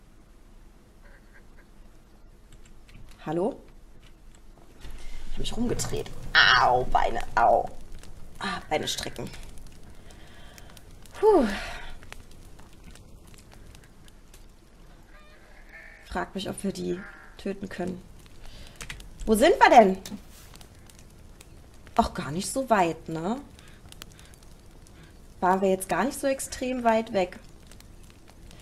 Hallo? Ich habe mich rumgedreht. Au, Beine, au. Ah, Beine strecken. Puh. Frag mich, ob wir die töten können. Wo sind wir denn? Auch gar nicht so weit, ne? Waren wir jetzt gar nicht so extrem weit weg.